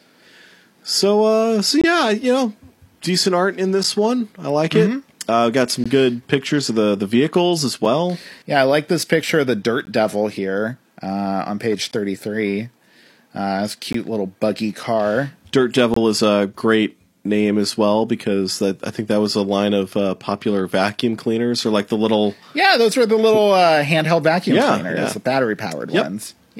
So, uh, so yeah, you know, decent art in this one. I like mm-hmm. it. Uh, got some good pictures of the the vehicles as well. Yeah, I like this picture of the Dirt Devil here uh, on page thirty three. Uh, it's cute little buggy car. Dirt Devil is a great name as well because that, I think that was a line of uh, popular vacuum cleaners or like the little yeah those were the little uh, handheld vacuum yeah, cleaners yeah. the battery powered yep. ones